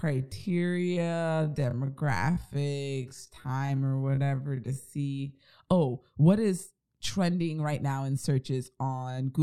criteria, demographics, time, or whatever to see oh what is trending right now in searches on